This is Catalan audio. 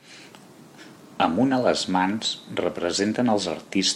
Amb un a les mans representen els artistes